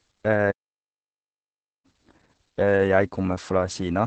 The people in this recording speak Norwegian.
Jeg kommer fra Kina.